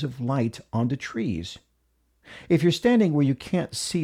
of light onto trees. If you're standing where you can't see